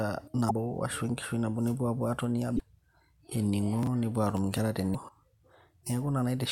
nabo ashu enkishui nabo nepuo apuo atoni abik ening'o nepuo atum inkera tenebo neeku ina naitiship